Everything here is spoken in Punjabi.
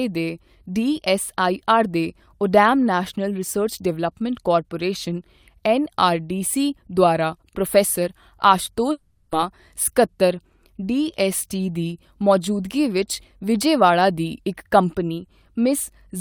ਦੇ ਡੀਐੱਸਆਈਆਰ ਦੇ national research development corporation NRDC ਦੁਆਰਾ ਪ੍ਰੋ. ਆਸ਼ੂਤੋਸ਼ ਸ਼ਰਮਾ, ਸਕੱਤਰ, ਡੀਐੱਸਟੀ ਦੀ ਮੌਜੂਦਗੀ ਵਿੱਚ ਵਿਜੇਵਾੜਾ ਦੀ ਇੱਕ ਕੰਪਨੀ ਮੈਸ.